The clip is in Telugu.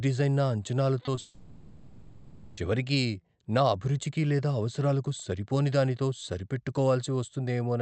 డిజైన్ నా అంచనాలతో చివరికి నా అభిరుచికి లేదా అవసరాలకు సరిపోనిదానితో సరిపెట్టుకోవాల్సి వస్తుందేమోననే